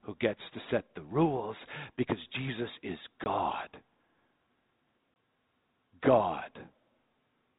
who gets to set the rules because Jesus is God. God.